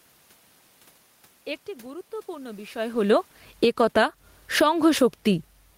একটি গুরুত্বপূর্ণ বিষয় হল একতা, সঙ্ঘশক্তি।